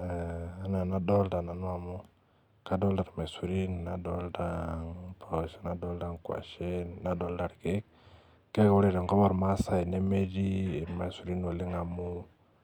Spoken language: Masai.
eh enaa enadolta nanu amu kadolta irmaisurin nadolta impoosho nadolta inkuashen nadolta irkeek kake ore tenkop ormaasae nemetii irmaisurin oleng amu